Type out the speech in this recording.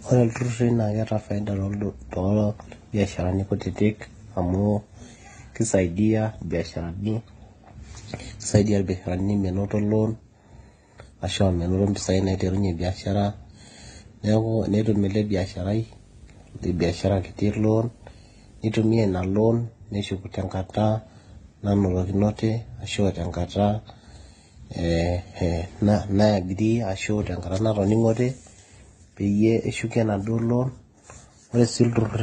ore ilturruri naa keeta faida too, tombiasharani kutitik amu kisaidia irbiasharani menoto loan ashua menoto mpisai naiterunyie biashara neeku netum ele biasharai le biashara kiti loan nitumia ina loan neshuk tenkata nanotokinote ashu tenkata nae eh, agree ashu tenkata natoning'ote peyie eshuki enaduo loan ore sii ilturruri